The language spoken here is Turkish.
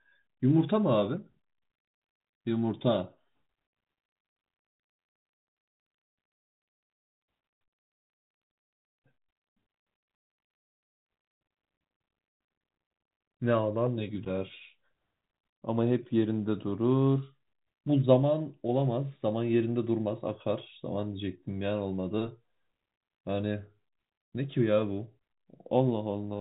Yumurta mı abi? Yumurta. Ne ağlar ne güler. Ama hep yerinde durur. Bu zaman olamaz. Zaman yerinde durmaz, akar. Zaman diyecektim yani olmadı. Yani ne ki ya bu? Allah Allah.